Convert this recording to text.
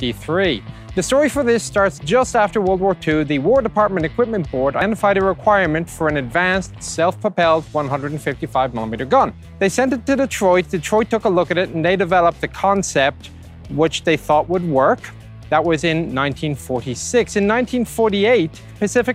M53. The story for this starts just after World War II, the War Department Equipment Board identified a requirement for an advanced, self-propelled 155mm gun. They sent it to Detroit, Detroit took a look at it, and they developed the concept which they thought would work. That was in 1946. In 1948, Pacific